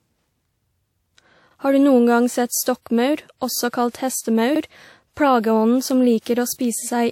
Har du noen gang sett stokkmaur, også kalt hestemaur, plageånden som liker å spise seg